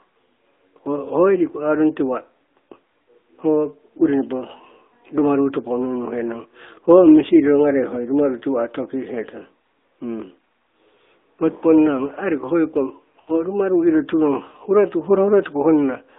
hoyori riku arung tiwa'a ho urinopo rumaru topo unui unu henong. Ho misi rorogarei hoi rumaru tiwa'a tokih hetong. poti ponna ngi ai roki hoyoko rumaru iro turong, hurotu, hurohurotu ko honna,